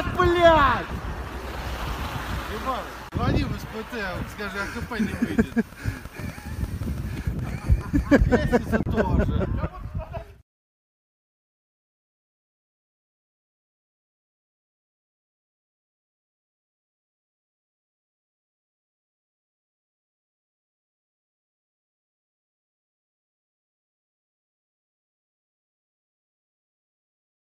блядь! Ебал, звони в СПТ, скажи, АКП не выйдет. Лестница тоже.